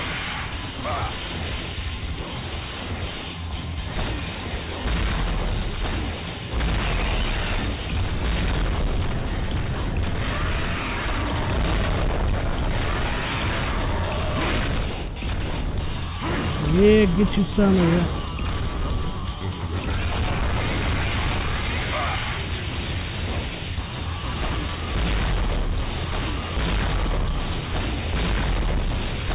Yeah, get you some of that.